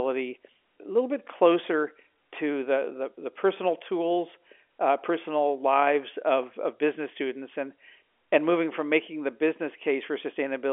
a little bit closer to the, the, the personal tools, uh, personal lives of, of business students, and, and moving from making the business case for sustainability